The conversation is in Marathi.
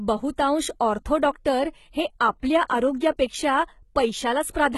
बहुतांश ऑर्थो डॉक्टर हे आपल्या आरोग्यापेक्षा पैशालाच प्राधान्य